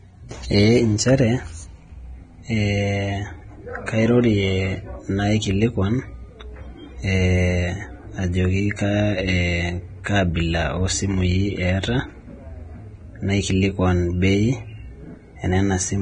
Ee injere, kairorie naikilikwan, ajoki kaabila osimui eeta, naikilikwan bei, enena